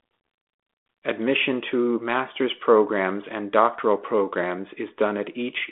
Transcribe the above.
Admission to master's programmes and doctoral programmes is done at each